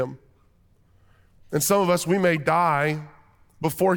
him. And some of us, we may die before